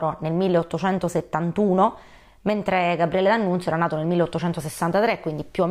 nel 1871 mentre Gabriele D'Annunzio era nato nel 1863, quindi più o